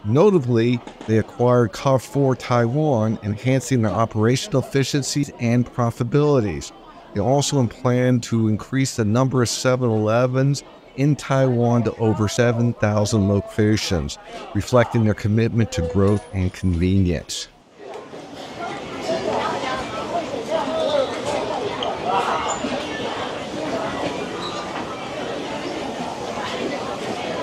Notably, they acquired Carrefour Taiwan, enhancing their operational efficiencies and profitabilities. They also plan to increase the number of 7 Elevens in Taiwan to over 7,000 locations, reflecting their commitment to growth and convenience.